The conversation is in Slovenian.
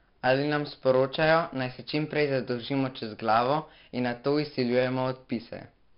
Ali nam sporočajo, naj se čim prej zadolžimo čez glavo in nato izsiljujemo odpise?